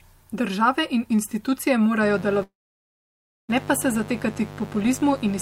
Države in institucije morajo delovati ne pa se zatekati k populizmu in iskati